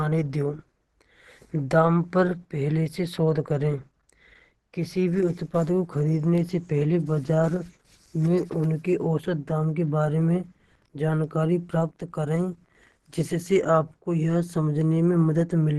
आने दो। दाम पर पहले से शोध करें। किसी भी उत्पादों को खरीदने से पहले बाज़ार में उनकी औसत दाम के बारे में जानकारी प्राप्त करें। जिससे आपको यह समझने में मदद